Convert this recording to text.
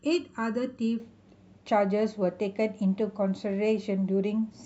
eight other theft charges were taken into consideration during